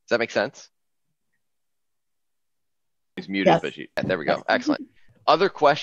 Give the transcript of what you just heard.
that make sense? She's muted, yes. but she, there we go. Excellent. other questions